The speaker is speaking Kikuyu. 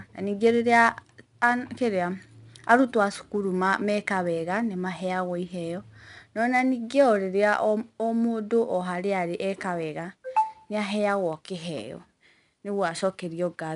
Na ningĩ kĩrĩa arutwo a cukuru meka wega nĩ maheagwo iheo. Na ningĩ o mũndũ o harĩa arĩ eka wega, nĩ aheagwo kĩheo nĩguo acokerio ngatho